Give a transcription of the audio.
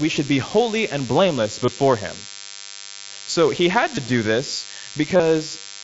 we should be holy and blameless before him. So he had to do this because